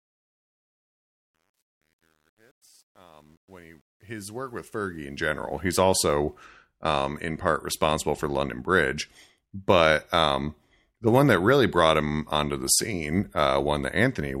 this was actually one of his first major hits. Um, when he his work with Fergie in general, he's also um, in part responsible for London Bridge, but um, the one that really brought him onto the scene, uh, one that Anthony